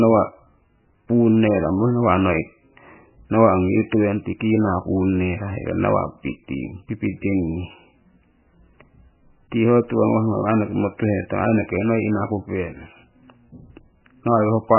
nawa' puuneramo nawah ongii yii twenty kina puunneramo nawah fifteengi ti ho gawah nokiimo tuhetong ai eneki noii inakupenong, nawah roki ho